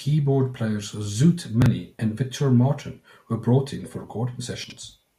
Keyboard players Zoot Money and Victor Martin were brought in for recording sessions.